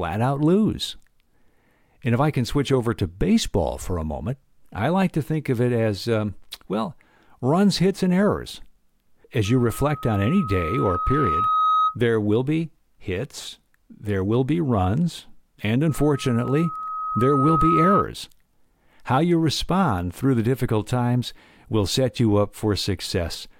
out lose. And if I can switch over to baseball for a moment, I like to think of it as, um, well, runs, hits, and errors. As you reflect on any day or period, there will be hits, there will be runs, and unfortunately, there will be errors. How you respond through the difficult times will set you up for success